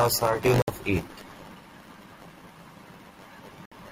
certain of it.